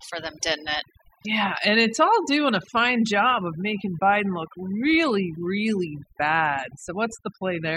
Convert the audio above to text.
for them, didn't it? Yeah, and it's all doing a fine job of making Biden look really, really bad. So, what's the play